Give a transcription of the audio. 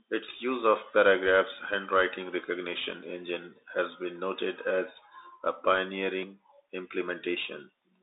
Its use of ParaGraph's handwriting recognition engine has been noted as a pioneering implementation.